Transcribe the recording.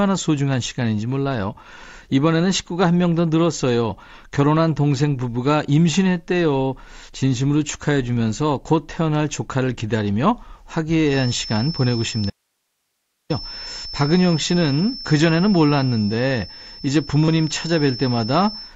소중한 시간인지 몰라요. 이번에는 식구가 한 명 더 늘었어요. 결혼한 동생 부부가 임신했대요. 진심으로 축하해주면서 곧 태어날 조카를 기다리며 화기애애한 시간 보내고 싶네요 박은영 씨는 그전에는 몰랐는데 이제 부모님 찾아뵐 때마다